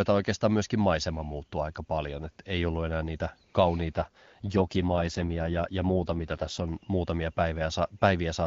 myötä oikeastaan myöskin maisema muuttuu aika paljon, että ei ollut enää niitä kauniita jokimaisemia ja, ja muuta, mitä tässä on muutamia päiviä, päiviä saatu